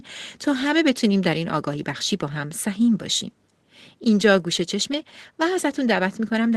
تا همه بتونیم در این آگاهی بخشی با هم سهیم باشیم اینجا گوشه چشمه و ازتون دعوت میکنم در